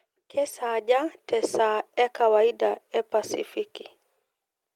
kesaaja te esaa ee kawaida ee pasifiki